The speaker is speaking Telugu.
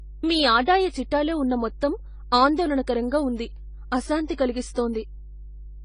మీ ఆదాయ చిట్టాలో ఉన్న మొత్తం ఆందోళనకరంగా ఉంది, అశాంతి కలిగిస్తోంది.